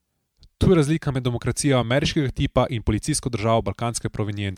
Tu je razlika med demokracijo ameriškega tipa in policijsko državo balkanske provenience.